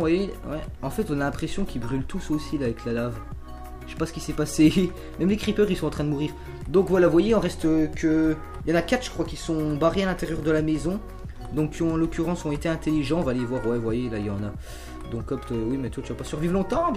voyez, ouais. En fait, on a l'impression qu'ils brûlent tous aussi, là, avec la lave. Je sais pas ce qui s'est passé. Même les creepers, ils sont en train de mourir. Donc, voilà, vous voyez, on reste que... Il y en a quatre, je crois, qui sont barrés à l'intérieur de la maison donc en l'occurrence ont été intelligents. On va aller voir, ouais, voyez, là il y en a. Donc hop, euh, oui, mais toi tu vas pas survivre longtemps,